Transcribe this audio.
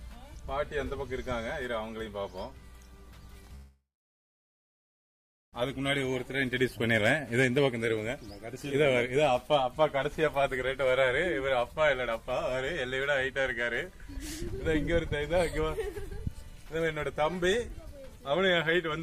பாட்டி அந்த பக்கம் இருக்காங்க இரு அவங்களையும் பார்ப்போம் அதுக்கு முன்னாடி ஒவ்வொருத்தரும் இன்ட்ரடியூஸ் பண்ணிடுறேன் இதை இந்த பக்கம் தருவாங்க இதை இதை அப்பா அப்பா கடைசியா பாத்துக்கிறேட்டு வராரு இவர் அப்பா இல்லட அப்பா அவரு எல்லை விட ஹைட்டா இருக்காரு இதை இங்க ஒரு இதான் என்னோட தம்பி அவனு என் ஹைட்